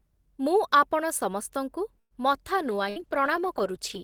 ମୁଁ ଆପଣ ସମସ୍ତଙ୍କୁ ମଥା ନୁଆଇ ପ୍ରଣାମ କରୁଛି